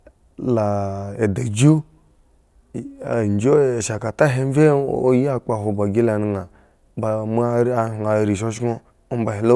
la adaghu adghu ashakata he mrye o ye kpohwo ba si la naha ba moa rii hwin rii shoshon omba lo